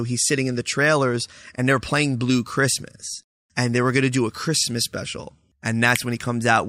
he's sitting in the trailers and they're playing Blue Christmas. And they were going to do a Christmas special. And that's when he comes out